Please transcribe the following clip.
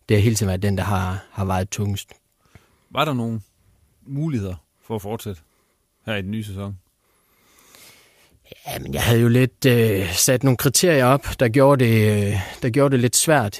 det har hele tiden været den, der har, har vejet tungest. Var der nogle muligheder for at fortsætte her i den nye sæson? Jamen, jeg havde jo lidt øh, sat nogle kriterier op, der gjorde det, øh, der gjorde det lidt svært,